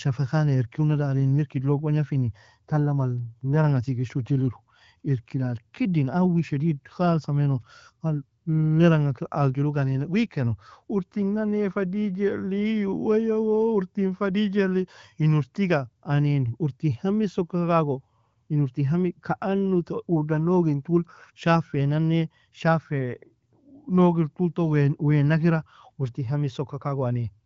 شفخانة irkuna dari ingir kidlog gognafini, tala maleranga tigishu, irki la kidin awi شديد khalsameno, maleranga kir agjirog anain wigkeno, urti nane fa dijelin, way woo urti fa dijelin, in urtiga, anain urtin hemig soka kago, in urtin hemig كأنه udan nogintol shafei nana shafei nogintolton wainakira urtin hemig soka kagon anin.